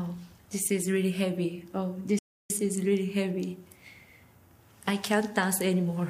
Oh, this is really heavy. Oh, this is really heavy. I can't dance anymore.